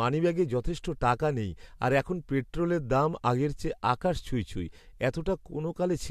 মানিব্যাগে যথেষ্ট টাকা নেই আর এখন পেট্রোলের দাম আগের চেয়ে আকাশ ছুঁই ছুঁই, এতটা কোনোকালে